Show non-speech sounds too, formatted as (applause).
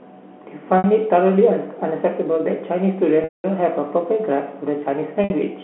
they find it thoroughly (unintelligible) unacceptable that Chinese students not have a perfect grasp to the Chinese language